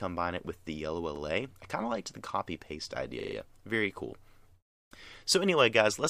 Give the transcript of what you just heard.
combine it with the yellow allay. I kind of liked the copy paste idea. Very cool. So, anyway, guys, let's